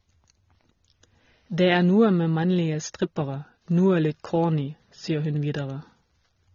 - Det er noe med mannlige strippere, noe litt kårny, sier hun videre.